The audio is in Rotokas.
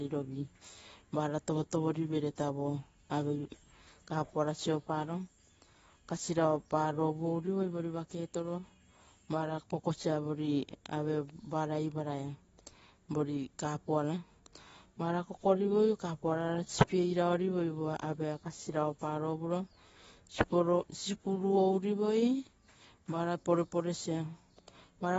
kaerirovu ia va tovorivere vo kapuarasoparo, kasirao pa rovu ourive re va kokosa vo kapuaraia, ra va kokosa vo kapuaraia, ra agasipere ra sipuru ourovoi vara poreporesa vore